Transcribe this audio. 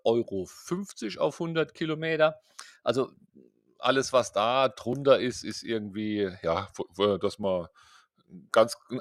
4,50 Euro auf 100 Kilometer. Also alles, was da drunter ist, ist irgendwie, ja, dass man ganz ein